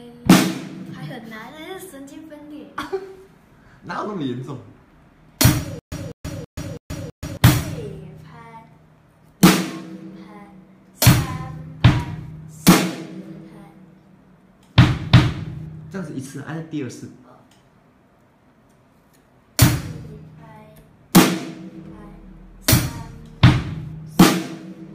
拍，还很难的，神经分裂。哪有那么严重？这样子一次还是第二次？